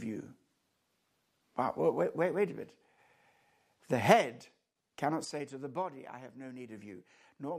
you. But wait, wait, wait a bit. The head cannot say to the body, I have no need of you.